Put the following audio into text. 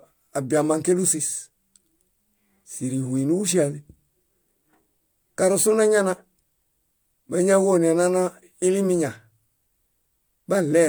abiaamãkelu sís, sírihuyuniġusiale. Karosunañana; máñaġone nana ilimiña baɭee